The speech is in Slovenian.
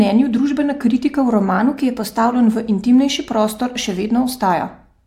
mnenju družbena kritika v romanu, ki je postavljen v intimnejši prostor, še vedno ostaja.